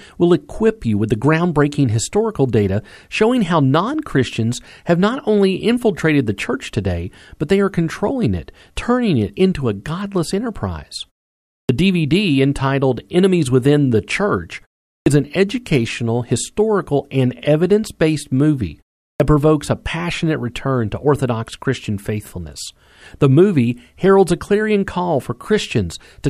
will equip you with the groundbreaking historical data showing how non Christians have not only infiltrated the church today, but they are controlling it, turning it into a godless enterprise. The DVD, entitled Enemies Within the Church, is an educational, historical, and evidence based movie that provokes a passionate return to Orthodox Christian faithfulness. The movie heralds a clarion call for Christians to